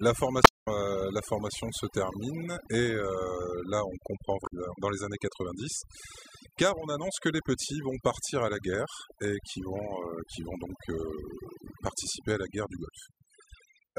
la formation, euh, la formation se termine et euh, là, on comprend est dans les années 90. Car on annonce que les petits vont partir à la guerre et qui vont, qui vont donc participer à la guerre du Golfe.